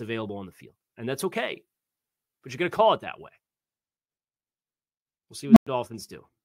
available on the field. And that's okay, but you're going to call it that way. We'll see Dolphins do.